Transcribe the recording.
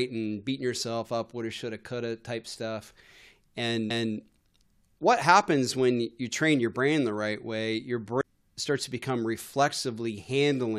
and beating yourself up, woulda, shoulda, coulda type stuff. And what happens when you train your brain the right way? Your brain starts to become reflexively handling